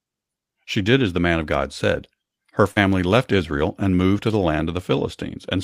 She did as the man of God said. Her family left Israel and moved to the land of the Philistines and